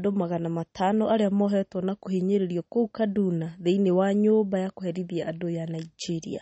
andũ magana matano arĩa mohetwo na kũhinyĩrĩrio kũu Kaduna thĩiniĩ wa nyũmba ya kũherithia andũ ya Nigeria.